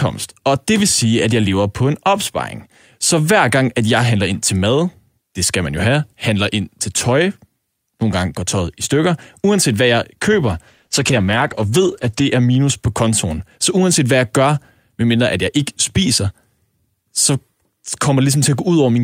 indkomst, og det vil sige, at jeg lever på en opsparing. Så hver gang, at jeg handler ind til mad, det skal man jo have, handler ind til tøj, nogle gange går tøjet i stykker, uanset hvad jeg køber, så kan jeg mærke og ved, at det er minus på kontoen. Så uanset hvad jeg gør, medmindre at jeg ikke spiser, så kommer det ligesom til at gå ud over min